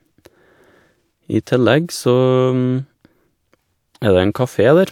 I tillegg så er det en kafé der,